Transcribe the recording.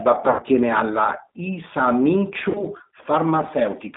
appartiene alla Hisamitsu Pharmaceutical.